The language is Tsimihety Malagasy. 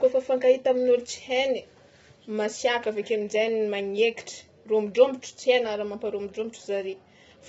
kaofa fankahita amin'ôlo tsy hainy, masiàka avy ake amin-jainy magnaikitra, rômodrômotro tsy na raha mamparômodrômotro zare,